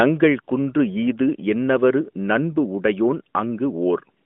நங்கள் குன்று ஈது என்னவரு நண்புஉடையோன் அங்கு ஓர்.